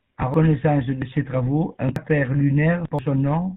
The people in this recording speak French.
En reconnaissance de ces travaux, un cratère lunaire porte son nom,